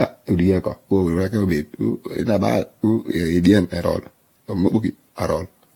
pologhi onuma na ke mo beebh so nabaal po ugeiy edian erol. obam okpoki arol.